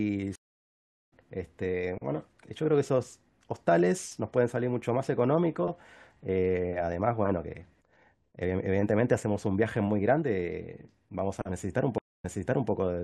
y, Este, bueno, yo creo que esos hostales nos pueden salir mucho más económicos. Eh, además, bueno, que evi- evidentemente hacemos un viaje muy grande, vamos a necesitar un poco de